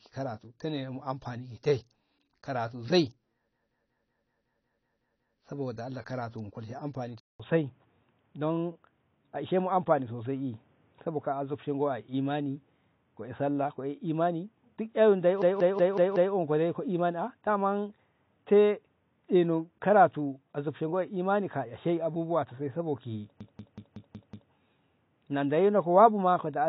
karatu te ye mu anfani hite karatu zei saboda Allah karatu kolshe anfani to sosai don a isen m anfani sosai kabu ka'a zobshe ngoi imani ko'e salla ko'e imani duk dei onko anko imani a daman te eno karatu zobshe moi imani ka'e sai abubu wa saboki na ndai na ko wabu ma ko na daze eko dai dai baya amo ngo bu ko bo katu karatu ko